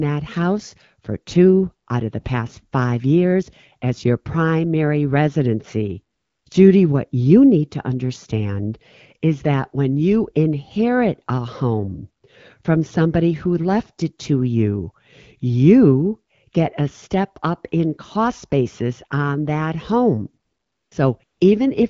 that house for two out of the past five years as your primary residency. Judy, what you need to understand is that when you inherit a home from somebody who left it to you, you get a step up in cost basis on that home. So even if